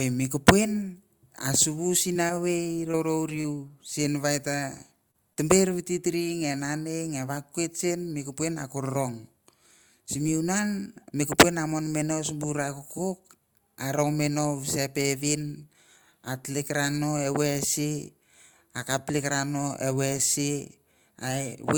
mi kupuen a suwu sina vei row row riu sinwa eta tembir vititir ngen nani ngeh wakqet shen me kupuen akurong simunan me kupuen an mon mino bura kokok arong mino wasa eh pevin atlikrano eve eh sin akap tilkrano evi esin ai vei